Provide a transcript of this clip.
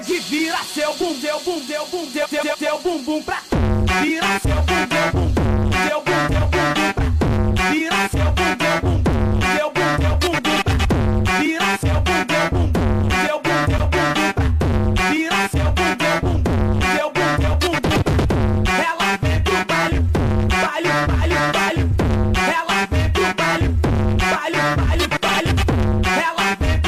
vira seu bum, seu bum, seu bum, seu, bumbum pra. Vira seu bum.